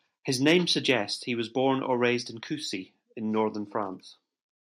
His name suggests he was born or raised in Coucy in Northern France.